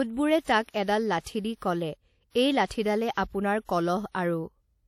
ভূতবোৰে তাক এডাল লাঠি দি কলে এই লাঠিডালে আপোনাৰ কলহ আৰু